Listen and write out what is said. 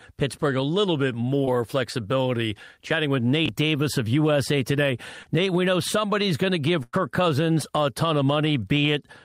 Pittsburgh a little bit more flexibility. Chatting with Nate Davis of USA Today. Nate, we know somebody's going to give Kirk Cousins a ton of money, be it